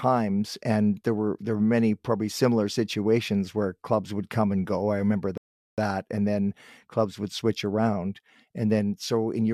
times, and there were there were many probably similar situations where clubs would come and go. I remember that, and then clubs would switch around, and then so in your